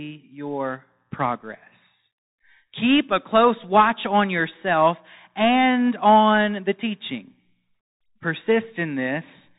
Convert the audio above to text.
your progress. Keep a close watch on yourself and on the teaching Persist in this,